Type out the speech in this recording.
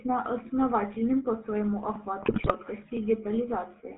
весьма основательным по своему охвату, четкости и детализации.